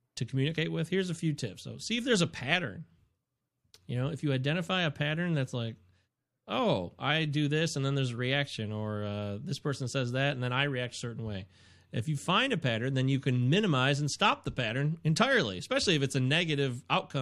to communicate with, here's a few tips. So see if there's a pattern. You know, if you identify a pattern that's like, oh, I do this, and then there's a reaction, or uh, this person says that, and then I react a certain way if you find a pattern, then you can minimize and stop the pattern entirely, especially if it's a negative outcome